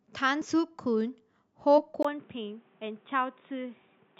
Tan Soo Khoon Ho Kwon Ping and Chao Tzee